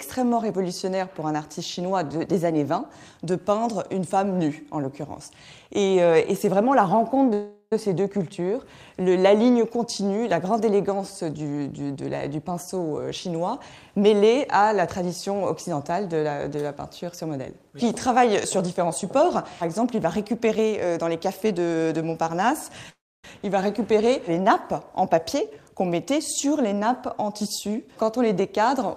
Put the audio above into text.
extrêmement révolutionnaire pour un artiste chinois des années 20 de peindre une femme nue, en l'occurrence. Euh, et, c'est vraiment la rencontre de ces deux cultures, la ligne continue, la grande élégance du, pinceau euh, chinois, mêlée à la tradition occidentale de la, peinture sur modèle. Puis il travaille sur différents supports. Par exemple, il va récupérer euh, dans les cafés de, de Montparnasse, il va récupérer les nappes en papier qu'on mettait sur les nappes en tissu. Quand on les décadre,